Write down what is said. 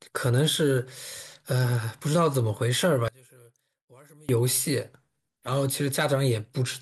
可能是，呃，不知道怎么回事儿吧，就是玩什么游戏，然后其实家长也不知